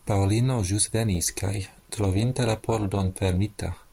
Paŭlino ĵus venis kaj, trovinte la pordon fermita,